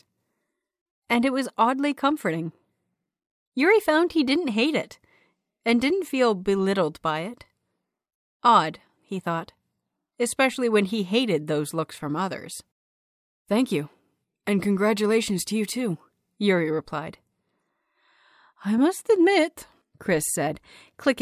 And it was oddly comforting. Yuri found he didn't hate it and didn't feel belittled by it. Odd, he thought, especially when he hated those looks from others. Thank you, and congratulations to you too, Yuri replied. I must admit, Chris said, clicking